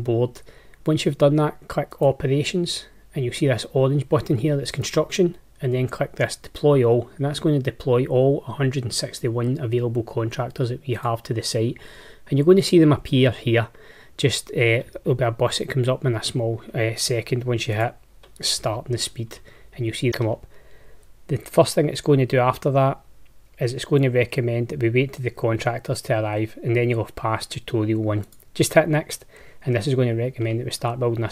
board. Once you've done that click operations and you'll see this orange button here that's construction and then click this deploy all and that's going to deploy all 161 available contractors that we have to the site and you're going to see them appear here just uh, there'll be a bus that comes up in a small uh, second once you hit start and the speed and you'll see come up the first thing it's going to do after that is it's going to recommend that we wait to the contractors to arrive and then you'll have passed tutorial one just hit next and this is going to recommend that we start building a